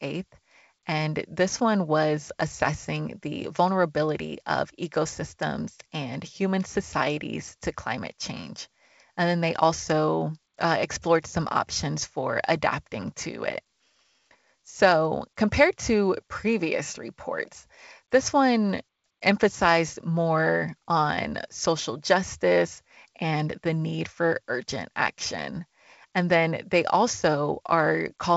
And this one was assessing the vulnerability of ecosystems and human societies to climate change. And then they also uh, explored some options for adapting to it. So, compared to previous reports, this one emphasized more on social justice and the need for urgent action. And then they also are calling